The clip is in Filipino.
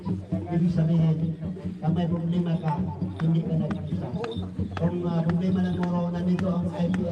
ibig sabihin, kung may problema ka, hindi ka nag-isa. Kung uh, problema ng corona, nandito ang IP